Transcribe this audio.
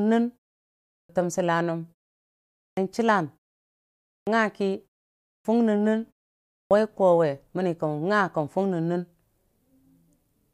nɨn təm silanəm nən chillan ngaki n'fung nən nɨn wai kowe mənni kar nga kən fung nən mɨn